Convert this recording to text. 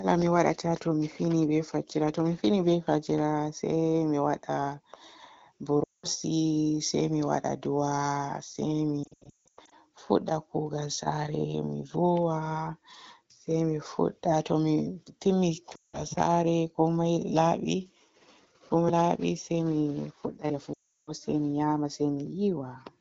Kala mi waadata to mi fini be fajjira. To mi fini be fajjira se mi waada brusi se mi waada du'a, se mi fudda kuugal saare. Mi voowa, se mi fudda to mi timmini kuuga saare komay laabi komay laabi se mi fudda defugo se mi nyama se mi yiiwa.